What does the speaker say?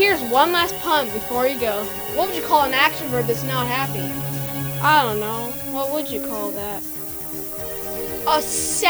here's one last pun before you go. What would you call an action verb that's not happy? I don't know. What would you call that? A sad